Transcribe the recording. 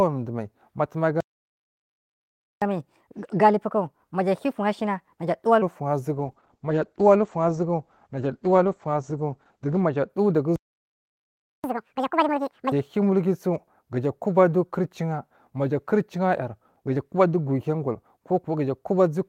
kowani du mai matu maga mi galipuku gaja hiya ufun ashiya ga adowo alu fan a zugu maja a dowo alufun azugu haja a dowo alufun azugudu gu maja dowu daga uzuwogu ga kubu alu mulgi maja ahiya umulgiso gaja kuba adu kurcinha maja kurcinhayor gaja kuba adowo guwohiyagul kokowa gu kuba azowo